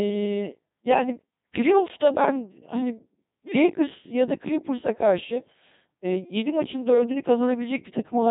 yani playoff'ta ben hani Lakers ya da Clippers'a karşı e, ee, 7 maçın 4'ünü kazanabilecek bir takım